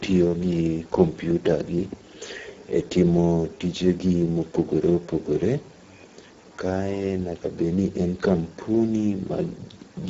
tiyo gi kompyutagi e timo tijegi mopogore opogore, kae nyaka bedni en kampuni magitiye